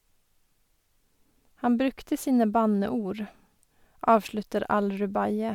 Han brukte sine banneord , avslutter al-Rubaie.